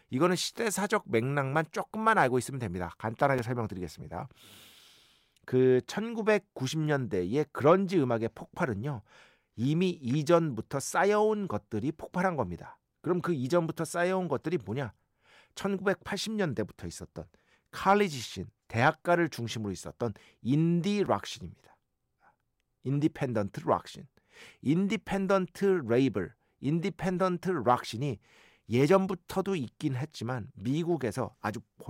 이거는 시대사적 맥락만 조금만 알고 있으면 됩니다. 간단하게 설명드리겠습니다. 그 1990년대의 그런지 음악의 폭발은요. 이미 이전부터 쌓여온 것들이 폭발한 겁니다. 그럼 그 이전부터 쌓여온 것들이 뭐냐? 1980년대부터 있었던 칼리지 신, 대학가를 중심으로 있었던 인디 락신입니다 인디펜던트 락신 인디펜던트 레이블, 인디펜던트 락신이 예전부터도 있긴 했지만 미국에서 아주